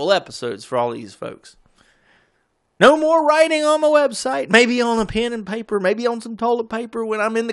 episodes for all these folks. No more writing on my website, maybe on a pen and paper, maybe on some toilet paper when I'm in the